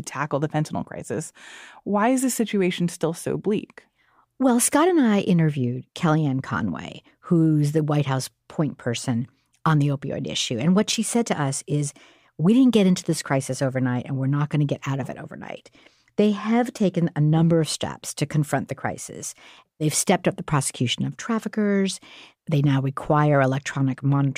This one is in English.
tackle the fentanyl crisis, why is the situation still so bleak? Well, Scott and I interviewed Kellyanne Conway, who's the White House point person on the opioid issue. And what she said to us is we didn't get into this crisis overnight, and we're not going to get out of it overnight. They have taken a number of steps to confront the crisis. They've stepped up the prosecution of traffickers. They now require electronic monitoring